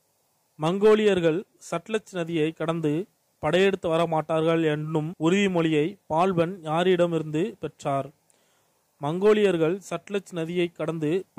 மங்கோலியர்கள் சட்லச் நதியை கடந்து படையெடுத்து வர மாட்டார்கள் என்னும் உறுதிமொழியை பால்பன் யாரிடமிருந்து பெற்றார் மங்கோலியர்கள் சட்லஜ் நதியை கடந்து